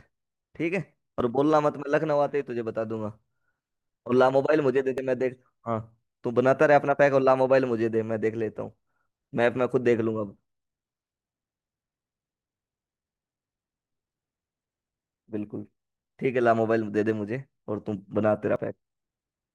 ठीक है और बोलना मत मैं लखनऊ आते ही तुझे बता दूंगा और ला मोबाइल मुझे दे दे मैं देख हाँ तू बनाता रहे अपना पैक और ला मोबाइल मुझे दे मैं देख लेता हूँ मैप मैं खुद देख लूंगा बिल्कुल ठीक है ला मोबाइल दे दे मुझे और तू बना तेरा पैक